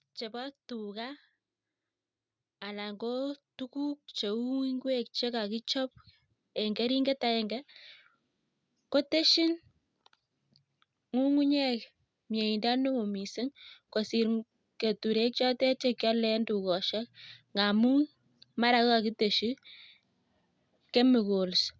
chebo tuga anan ko tuguk cheu ingwek chegakichop en keringet agenge, kotesin ng'ung'unyek mieindo neo missing kosir keturek chote che kyale eng' dukoshek, ngamun mara ko kakagiteshi chemicals